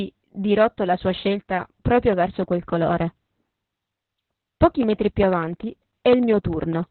dirotto la sua scelta proprio verso quel colore. Pochi metri più avanti è il mio turno.